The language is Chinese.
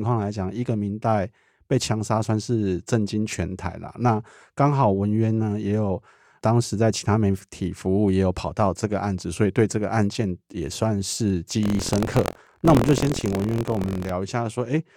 况来讲，一个明代被枪杀算是震惊全台了。那刚好文渊呢也有当时在其他媒体服务，也有跑到这个案子，所以对这个案件也算是记忆深刻。那我们就先请文渊跟我们聊一下，说，哎，